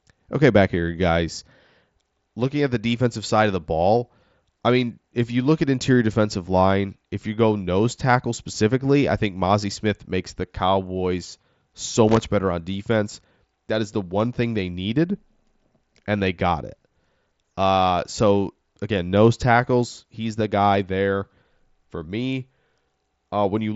Okay, back here, guys. Looking at the defensive side of the ball, I mean, if you look at interior defensive line, if you go nose tackle specifically, I think Mazi Smith makes the Cowboys so much better on defense. That is the one thing they needed, and they got it. Uh, so again, nose tackles, he's the guy there for me. Uh, when you